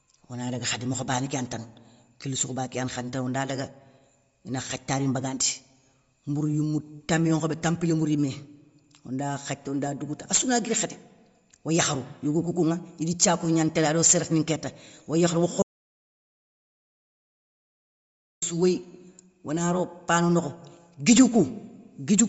Onada khadi, mokho bané ké yani tane, guili sokhoba ké yani khadi tane ona khathitadé mbagandi, mbourou yimou tamiyé khobéné, tampilé mbouryimé, onda khathité onda dougouta assouna guiri khadi, o yakharou yougoukoukou nŋa, idi thiakou gna ntélé ado sérétini nkéta. oyakharou o kholo, késsou woyi, ona ro panou nokho, guidjou kou guidjou